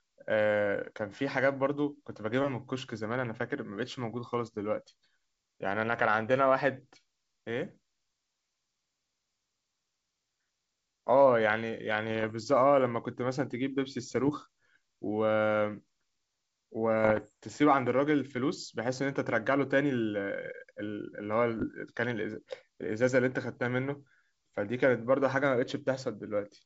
آه، كان في حاجات برضو كنت بجيبها من الكشك زمان انا فاكر ما بقتش موجود خالص دلوقتي يعني انا كان عندنا واحد ايه اه يعني يعني بالظبط اه لما كنت مثلا تجيب بيبسي الصاروخ و... وتسيب عند الراجل الفلوس بحيث ان انت ترجع له تاني ال... ال- اللي هو ال... كان الإز... الازازه اللي انت خدتها منه فدي كانت برضو حاجه ما بقتش بتحصل دلوقتي